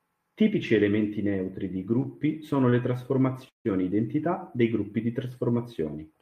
Tipici elementi neutri di gruppi sono le trasformazioni identità dei gruppi di trasformazioni.